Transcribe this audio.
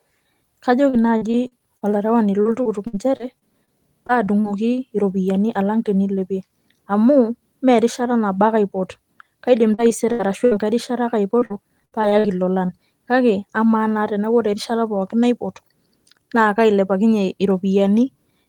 Kajoki naaji olarewani loltukutuk nchere paa adung'oji iropiyiani alang' tenilepie amu mee erishata nabo ake aipot, kaidim taisere arashu enkae rishata ake aipoto paa ayaki ilolan kake ama naa eneeku ore erishata pookin naipot naa kailepakinyie iropiyiani